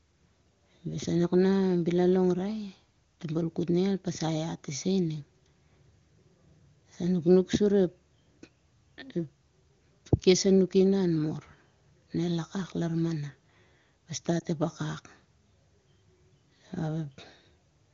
Larsanak nah bel a longrai, toh balkut ning al pasai hat isa ining. a nuknuk sur ep kes anuki na han mur nel akak lar mana. ep